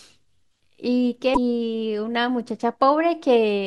y qué, y una muchacha pobre que